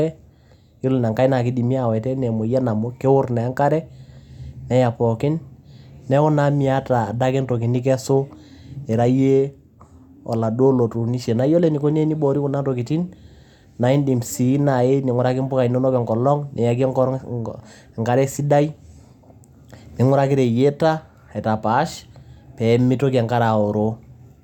yiolo ina nkae naa kidimi awaita anaa emoyian amu kewor naa enkare neya pookin niaku naa miata adake entoki nikesu ira yie oladuoo otuunishe. naa iyiolo enikoni teniboori kuna tokitin naa indim si nai ninguraki impuka inonok enkolong niyaki enkoro enkare sidai ninguraki reyieta aitapaash pemitoki enkare aoroo.